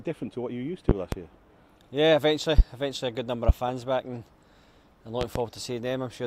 different to what you used to last year. Yeah, eventually, eventually a good number of fans back, and I'm looking forward to seeing them. I'm sure